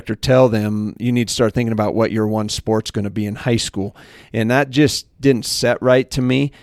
tell them you need to start thinking about what your one sport's going to be in high school, and that just didn't set right to me.